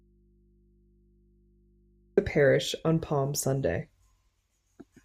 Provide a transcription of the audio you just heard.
the Parish on Palm Sunday.